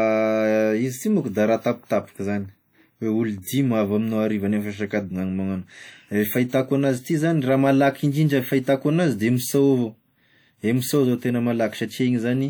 Izy ty monko da raha tampotampoky zany, hoe olo dimy ho avy amignao hariva nefa asasakadigny gn'hanomagnanao, e fahitako an'azy ty zany, raha malaky indrindra e fahitako an'azy de misao avao, e misao zao tena malaky satria igny zany